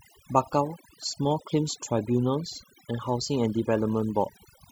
Bakau Small Claims Tribunals and Housing and Development Board